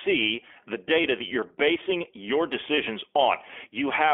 see the data that you're basing your decisions on. You have